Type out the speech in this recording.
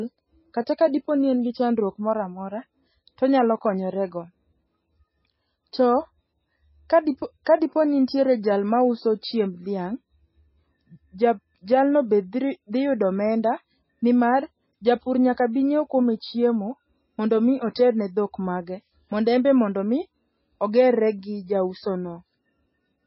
kata kadipo ni en gi chandruok moro amora to onyalo konyorego. To kadiponi nitiere jal mauso chiemb dhiang' jalno be dhitudo omenda nimar japur nyaka bi nyiew kuome chiemo mondo omi oter ne dhok mage mondo embe mondo omi ogerre gi jauso no.